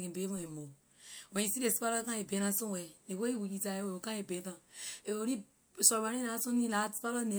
can build it from a mouth when you see ley spider come a bend down somewhere ley way a will come a bend down a will lee surrounding la sunni la spider